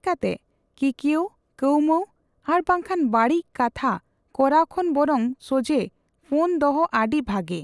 ᱞᱮᱠᱟᱛᱮ, ᱠᱤᱠᱣᱟᱹᱣᱼᱠᱟᱹᱣᱢᱟᱹᱣ ᱟᱨ ᱵᱟᱝᱠᱷᱟᱱ ᱵᱟᱹᱲᱤᱡ ᱠᱟᱛᱷᱟ ᱠᱚᱨᱟᱣ ᱠᱷᱚᱱ ᱵᱚᱨᱚᱝ ᱥᱚᱡᱦᱮ ᱯᱷᱚᱱ ᱫᱚᱦᱚ ᱟᱹᱰᱤ ᱵᱷᱟᱜᱮ